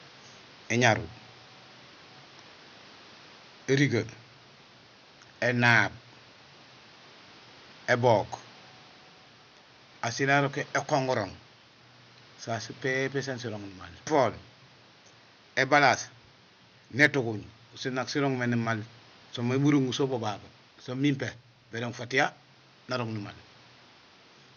éñaru, érigee, énaab, ébook; asiil arok yo ékongorong; sasu pépé sén sirooŋ numaal. Ēfool, ébalaas, nétuguñ so nak sirooŋ mé numaal. So may muroŋum so bo babé; so mimpé: bérooŋ fatiha, narooŋ numaal.